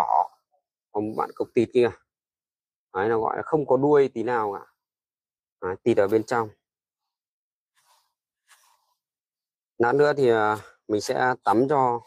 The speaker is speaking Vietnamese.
còn bạn cọc tịt kia đấy nó gọi là không có đuôi tí nào cả đấy, tịt ở bên trong lát nữa thì à, mình sẽ tắm cho